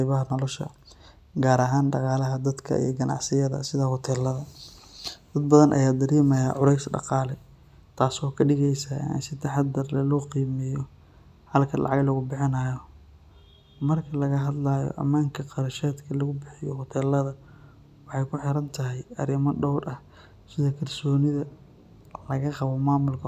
qaybaha nolosha, gaar ahaan dhaqaalaha dadka iyo ganacsiyada sida hoteellada. Dad badan ayaa dareemaya culays dhaqaale, taasoo ka dhigaysa in si taxadar leh loo qiimeeyo halka lacag lagu bixinayo. Marka laga hadlayo ammaanka qarashaadka lagu bixiyo hoteellada, waxay kuxirantahay arrimo dhowr ah sida kalsoonida laga qabo maamulka